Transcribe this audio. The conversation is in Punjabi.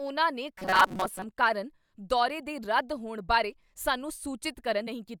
ਉਨ੍ਹਾਂ ਨੇ ਖ਼ਰਾਬ ਮੌਸਮ ਕਾਰਨ ਦੌਰੇ ਦੇ ਰੱਦ ਹੋਣ ਬਾਰੇ ਸਾਨੂੰ ਸੂਚਿਤ ਕਰਨ ਨਹੀਂ ਕੀਤੀ।